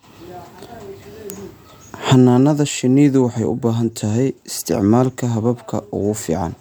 Xannaanada shinnidu waxay u baahan tahay isticmaalka hababka ugu fiican.